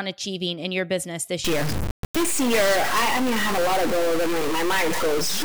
achieving in your business this year? This year, I, I mean, I have a lot of goals, and my, my mind goes,